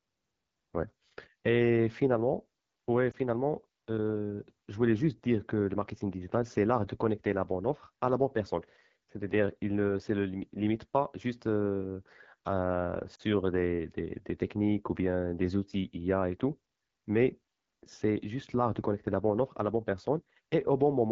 Ouais. Et finalement, ouais, finalement, euh, je voulais juste dire que le marketing digital, c'est l'art de connecter la bonne offre à la bonne personne. C'est-à-dire, il ne se le limi- limite pas juste euh, à- sur des, des- des techniques ou bien des outils IA et tout, mais c'est juste l'art de connecter la bonne offre à la bonne personne et au bon moment